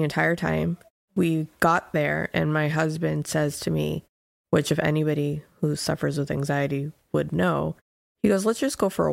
entire time. We got there, and my husband says to me, which, if anybody who suffers with anxiety would know, he goes, Let's just go for a